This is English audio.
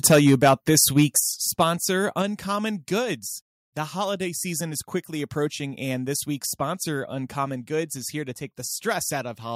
tell you about this week's sponsor, Uncommon Goods. The holiday season is quickly approaching, and this week's sponsor, Uncommon Goods, is here to take the stress out of